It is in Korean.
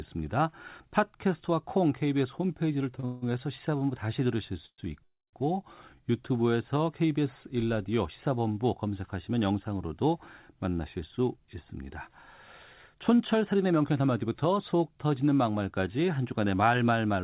있습니다. 팟캐스트와 콩, KBS 홈페이지를 통해서 시사본부 다시 들으실 수 있고 유튜브에서 KBS 일라디오 시사본부 검색하시면 영상으로도 만나실 수 있습니다. 촌철 살인의 명쾌한 한마디부터 속 터지는 막말까지 한 주간의 말말말로